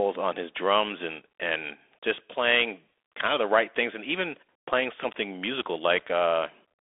on his drums and and just playing kind of the right things and even playing something musical like uh